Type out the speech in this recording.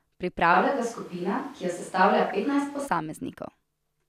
Pripravlja ga skupina, ki jo sestavlja petnajst posameznikov.